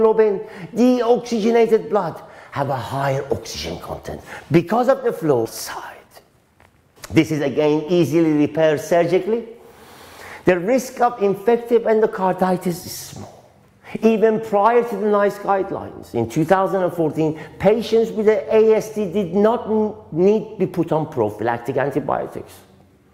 hemoglobin, deoxygenated blood, have a higher oxygen content because of the flow side. This is again easily repaired surgically. The risk of infective endocarditis is small. Even prior to the NICE guidelines in 2014, patients with an ASD did not need to be put on prophylactic antibiotics.